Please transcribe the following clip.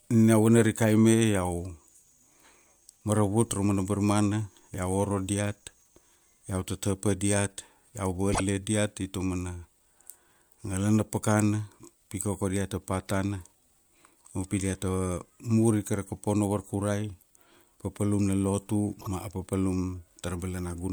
nina iau vanarikai me iau maravut ra mana barmana, iau oro diat, iau tata pa diat, iau vale diat tai taumana, nagala na pakana, pi koko diata part tana, upi diata mur ika ra kopo na varkurai, papalum na lotu, ma a papalum tara balanagunan.